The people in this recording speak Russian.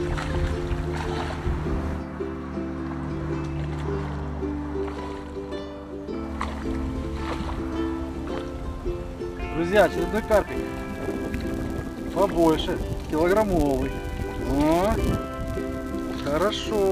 Друзья, очередной карпик. Побольше. Килограммовый. О! А? Хорошо.